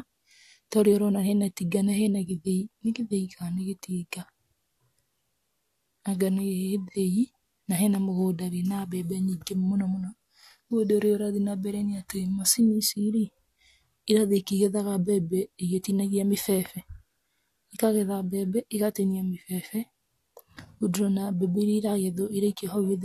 ta ũrĩa ũrona hena itinga na hena gĩthĩi. Nĩ gĩthĩi kana nĩ gĩtinga? Anga nĩ gĩthĩi na hena mũgũnda wĩna mbembe nyingĩ mũno mũno. Rĩu ũndũ ũrĩa ũrathiĩ nambere nĩ atĩ macini ici rĩ, irathiĩ ikĩgetha mbembe igatinagia mĩbebe. Ikagetha mbembe, igatinia mĩbebe. Rĩu ndĩrona mbembe iria iragethwo iraikio hau